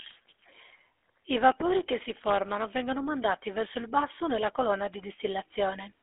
I vapori che si formano vengono mandati verso il basso nella colonna di distillazione.